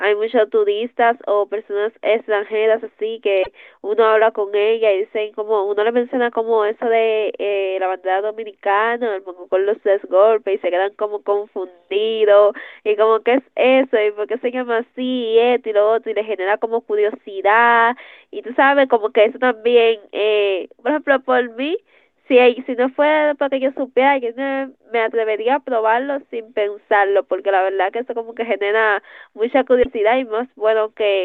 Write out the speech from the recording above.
hay muchos turistas o personas extranjeras así que uno habla con ella y dicen como, uno le menciona como eso de eh, la bandera dominicana, el moco con los tres golpes y se quedan como confundidos y como ¿qué es eso? ¿Y por qué se llama así? Y esto y lo otro y le genera como curiosidad y tú sabes, como que eso también, eh, por ejemplo, por mí, si, hay- si no fuera porque yo supiera, yo no me atrevería a probarlo sin pensarlo, porque la verdad que eso como que genera mucha curiosidad y más bueno que